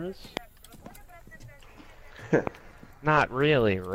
Not really,